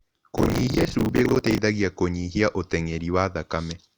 Kũnyĩhĩa cũmbĩ gũteĩthagĩa kũnyĩhĩa ũtengerĩ wa thakame